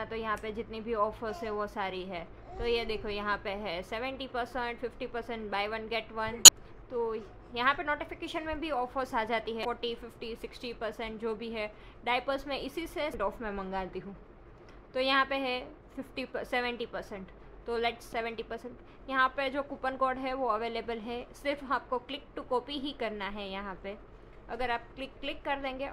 तो यहाँ पे जितनी भी ऑफर्स है वो सारी है तो ये देखो यहाँ पे है seventy percent fifty percent buy one get one तो यहाँ पे नोटिफिकेशन में भी ऑफर्स आ जाती है फोर्टी फिफ्टी सिक्सटी परसेंट जो भी है डाइपर्स में इसी से परसेंट ऑफ में मंगाती हूँ तो यहाँ पे है फिफ्टी सेवेंटी परसेंट तो लेट्स सेवेंटी परसेंट यहाँ पर जो कूपन कोड है वो अवेलेबल है सिर्फ आपको क्लिक टू कॉपी ही करना है यहाँ पे अगर आप क्लिक क्लिक कर देंगे